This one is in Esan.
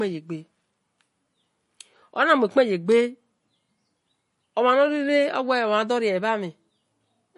ye gbe ona mue-kpen yegbe omhan nor riri re ornawel oyan